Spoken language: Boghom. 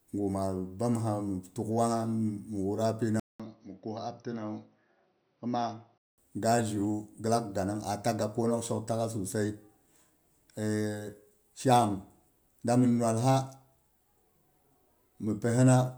guh ma bomsa mhi tuk waang ha mu wura pina mu kus aptinawu hima gaji wu a takh ga kunuk shol takha sosai sham ma da mhi nuwalsa mhi pi hina